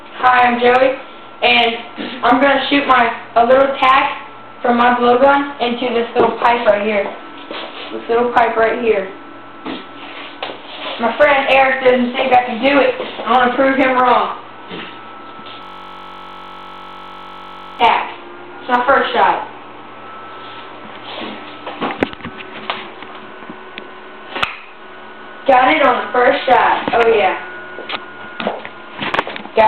Hi, I'm Joey, and I'm going to shoot my a little tack from my blowgun into this little pipe right here. This little pipe right here. My friend Eric doesn't think I can do it. I want to prove him wrong. tack. It's my first shot. Got it on the first shot. Oh yeah. Got